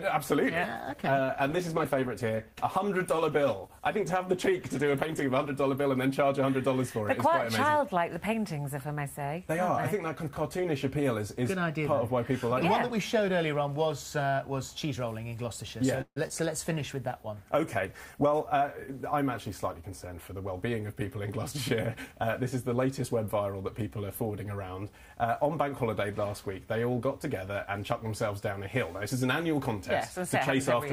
absolutely. Yeah, okay. Uh, and this is my favourite here, a hundred dollar bill. I think to have the cheek to do a painting of a hundred dollar bill and then charge a hundred dollars for it. They're quite, quite childlike the paintings, if I may say. They are. They? I think that kind of cartoonish appeal is, is Good idea, part though. of why people like. The one that we showed earlier on was uh, was cheese rolling in Gloucestershire. Yeah. So let's so let's finish with that one. Okay. Well, uh, I'm actually slightly concerned for the well-being of people in Gloucestershire. Uh, this is the latest web viral that people are forwarding around. Uh, on bank holiday last week, they all got together and chucked themselves down a hill. Now this is an annual contest yes, to chase after